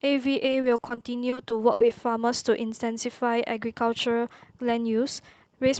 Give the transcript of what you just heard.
A V A will continue to work with farmers to intensify agriculture land use raise